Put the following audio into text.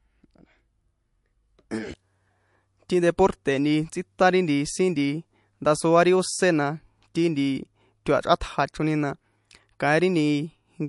Ti deporte̱ tsítan ri sin ndasoa ri ósé na ti nti tjo̱a̱chrꞌátja chroni na kaín ri ni